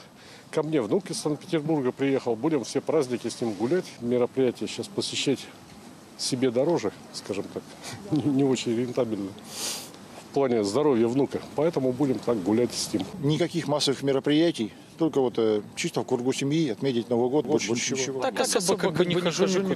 Ко мне внук из Санкт-Петербурга приехал. Будем все праздники с ним гулять, мероприятие сейчас посещать себе дороже, скажем так, не, не очень рентабельно в плане здоровья внука. Поэтому будем так гулять с ним. Никаких массовых мероприятий только вот э, чисто в кругу семьи отметить Новый год, больше ничего. Так особо как бы не хожу никуда,